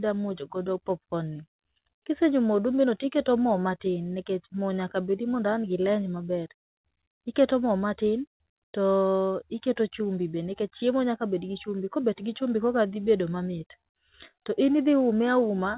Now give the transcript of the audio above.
idwa muocho godo [cs[popcorn ni. Kisenyumo odumbi no, tiketo mo matin, nikech mo nyaka bed mondo ang' gileny maber. Iketo mo matin to iketo chumbi be, nikech chiemo nyaka bed gi chumbi, kobet gi chumbi koka dhi bedo mamit. To in idhi ume auma